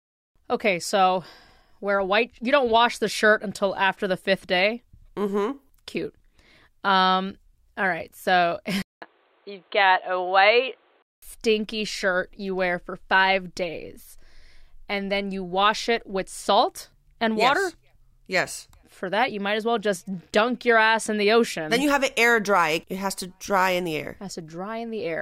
Okay, so wear a white. You don't wash the shirt until after the fifth day. Mm-hmm. Cute. Um. All right. So you've got a white stinky shirt you wear for five days, and then you wash it with salt and water. Yes. yes for that, you might as well just dunk your ass in the ocean. Then you have it air dry. It has to dry in the air. It has to dry in the